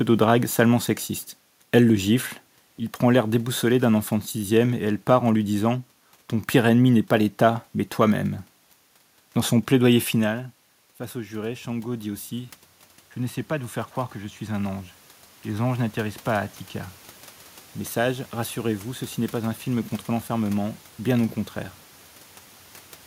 pseudo-drague salement sexiste. Elle le gifle, il prend l'air déboussolé d'un enfant de sixième et elle part en lui disant ton pire ennemi n'est pas l'État, mais toi-même. Dans son plaidoyer final, face au juré, Shango dit aussi Je n'essaie pas de vous faire croire que je suis un ange. Les anges n'atterrissent pas à Attica. Message Rassurez-vous, ceci n'est pas un film contre l'enfermement, bien au contraire.